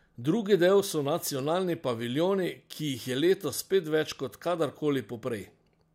Drugi del so nacionalni paviljoni, ki jih je letos spet več kot kadarkoli poprej.